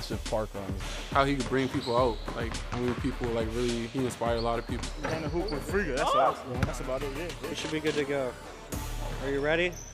park runs. How he could bring people out, like move people, like really, he inspired a lot of people. Ran the hoop with Friga, that's, oh. that's about it, yeah. We should be good to go. Are you ready?